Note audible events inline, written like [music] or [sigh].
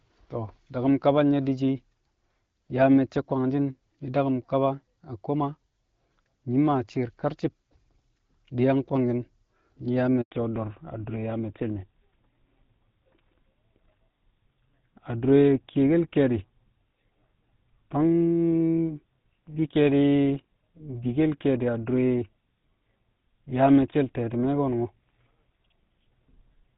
To̱, daku̱m kabal nye̱ di̱ shi̱ yaa me̱cce̱ kwangshi̱n, nyi̱ daku̱m kaba a koma, nyi̱ mang shi̱i̱r karci̱b, di̱ yang kwangki̱n, nyi̱ yaa mẹccẹ o̱ dor adure yaa me̱ccẹl nye̱. [noise] Adure kiyekel ke̱e̱di̱ fang [hesitation] bi ke̱e̱di̱ bikkel ke̱e̱di̱ adure yaa me̱cce̱l te̱ti̱me̱ ko̱nu̱ngo̱,